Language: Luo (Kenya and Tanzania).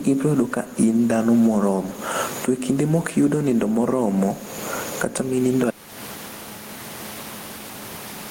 ni ibiro yudo ni in dhano ma oromo to e kinde ma ok iyudo nindo ma oromo kata ma i nindo moko